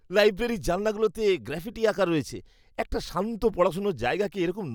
লাইব্রেরীর জানলাগুলোতে গ্রাফিটি আঁকা রয়েছে। একটা শান্ত পড়াশোনার জায়গাকে এরকম